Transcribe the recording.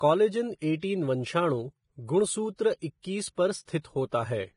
Collagen eighteen वंशाणु, गुणसूत्र इक्कीस पर स्थित होता है।